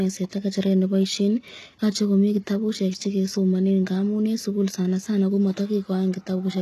meset am ng'echeret neboishen, yoche komii kitabushek chekesomonen ng'amun en sukul sana sana komoto kikoin kitabushek